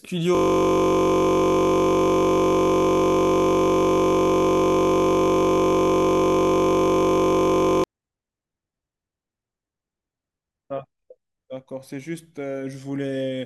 qu'il y D'accord, c'est juste, euh, je voulais,